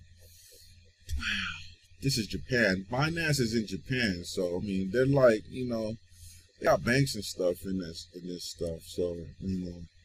this is Japan. Binance is in Japan, so I mean they're like you know they got banks and stuff in this in this stuff, so you know